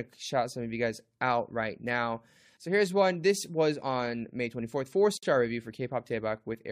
to shout some of you guys out right now. So here's one. This was on May 24th, four star review for K pop Daebak with